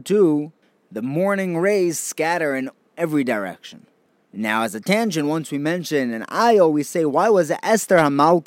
too the morning rays scatter in every direction. Now, as a tangent, once we mention an aisle, we say, why was Esther Hamalka